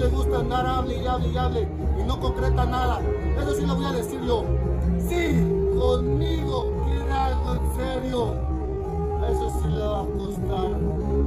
le gusta andar, hable y hable y hable, y no concreta nada. Eso sí lo voy a decir yo sí, conmigo quiere algo en serio, eso sí le va a costar.